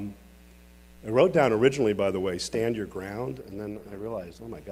I wrote down originally, by the way, stand your ground, and then I realized, oh my